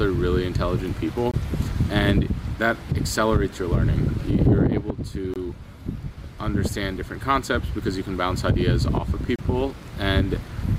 really intelligent people, and that accelerates your learning. You're able to understand different concepts because you can bounce ideas off of people and